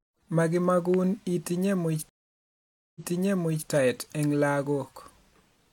makimagun itinye muytaet eng' lagok